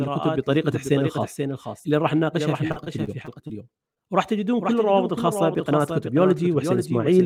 قراءات للكتب بطريقه حسين الخاصه اللي راح نناقشها في حلقه اليوم وراح تجدون كل الروابط الخاصه بقناه كتب بيولوجي وحسين اسماعيل